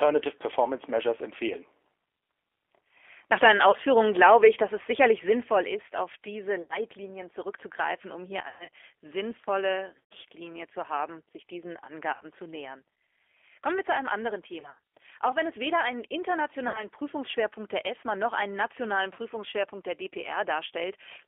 Alternative Performance Measures empfehlen nach deinen Ausführungen glaube ich, dass es sicherlich sinnvoll ist, auf diese Leitlinien zurückzugreifen, um hier eine sinnvolle Richtlinie zu haben, sich diesen Angaben zu nähern. Kommen wir zu einem anderen Thema. Auch wenn es weder einen internationalen Prüfungsschwerpunkt der ESMA noch einen nationalen Prüfungsschwerpunkt der DPR darstellt,